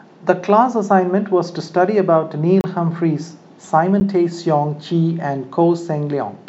the class assignment was to study about Neil Humphreys Simon Tay Seong Chee and Koh Seng Leong